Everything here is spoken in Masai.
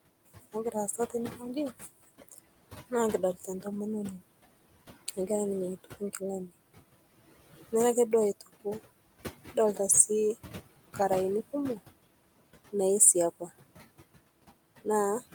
nagira asaa tenewueji nikidolita entomononi nagira aituku enkilani neme ake duo aituku kidolita sii nkaraeni kumok naisiapa naa